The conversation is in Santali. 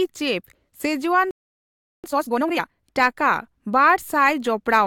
ᱵᱤᱪᱮᱯᱷ ᱥᱮᱡᱣᱟᱱ ᱥᱚᱥ ᱜᱚᱱᱚᱝ ᱨᱮᱭᱟᱜ ᱴᱟᱠᱟ ᱵᱟᱨ ᱥᱟᱭ ᱡᱚᱯᱚᱲᱟᱣᱢᱮ᱾